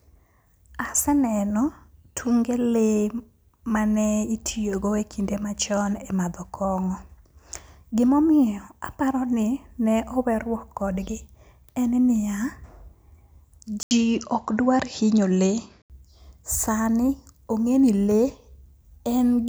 Aseneno tunge lee mane itiyogo e kinde machon e madho kong'o. Gimomiyo aparo ni ne oweruok kodgi en niya, ji okdwar hinyo lee. Sani ong'e ni lee en